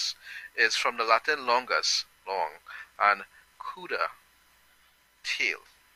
is from Latin "longus", "long", and "cauda", "tail".